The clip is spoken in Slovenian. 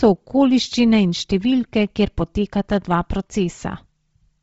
so okoliščine in številke, kjer potekata dva procesa.